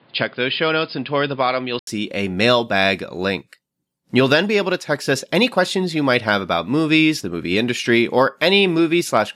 Check those show notes and toward the bottom you'll see a mailbag link. You'll then be able to text us any questions you might have about movies, the movie industry, or any movie slash